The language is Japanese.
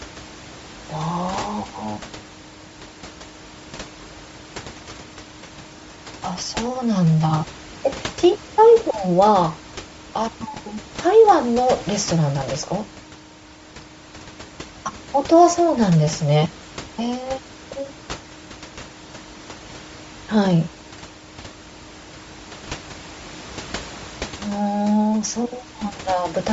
ああ、あ、そうなんだ。え、ティータイフォンは、あ、台湾のレストランなんですか元はそうなんですね。えー、はい。うーん、そうなんだ。豚